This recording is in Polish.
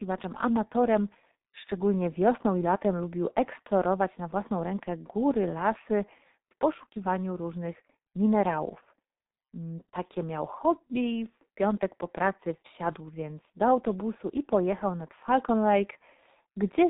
poszukiwaczem amatorem, szczególnie wiosną i latem lubił eksplorować na własną rękę góry, lasy w poszukiwaniu różnych minerałów. Mm, takie miał hobby. W piątek po pracy wsiadł więc do autobusu i pojechał nad Falcon Lake, gdzie